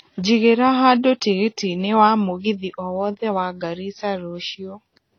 jigira handu tigiti ini wa mũgithi o wothe wa Garissa rũcio